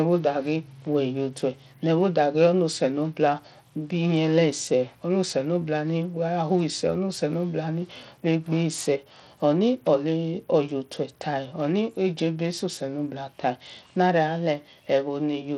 nebho dagha wel yotue nebho daghe wel yotue ebho gha daghele eki fiegbe delegbe oni oyotue tale oni ebe nososelobua tale oni